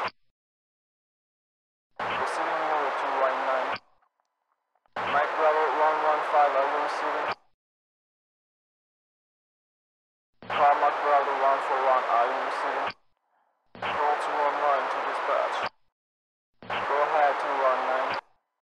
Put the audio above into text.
Receiving you at 2, line 9. Mike Bravo 115, are you receiving? Car Mike Bravo 141, are you receiving? Call 219 to dispatch.